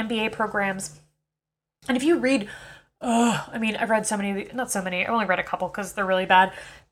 mba programs and if you read oh i mean i've read so many not so many i only read a couple because they're really bad